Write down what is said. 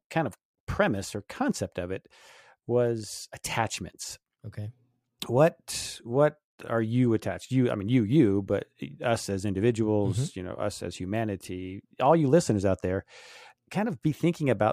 kind of premise or concept of it was attachments. Okay. What what are you attached? You, I mean, you, you, but eh, us as individuals, mm-hmm. you know, us as humanity, all you listeners out there, kind of be thinking about